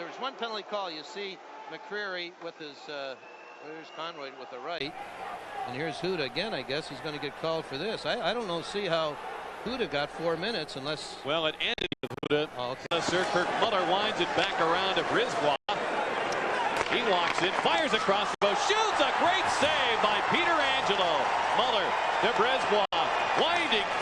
there's one penalty call. You see McCreary with his, uh, here's Konroyd with the right. And here's Houda again. I guess he's going to get called for this. I, I don't know, see how Houda got four minutes unless. Well, it ended with Houda. Oh, okay. Uh, Sir Kirk Muller winds it back around to Brisebois. He walks in, fires across the boat shoots a great save by Pietrangelo. Muller to Brisebois, winding,